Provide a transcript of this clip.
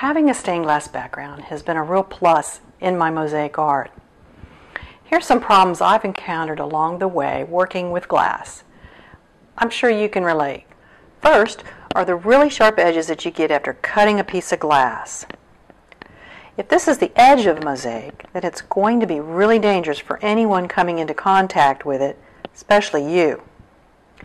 having a stained glass background has been a real plus in my mosaic art. Here's some problems I've encountered along the way working with glass. I'm sure you can relate. First are the really sharp edges that you get after cutting a piece of glass. If this is the edge of mosaic, then it's going to be really dangerous for anyone coming into contact with it, especially you.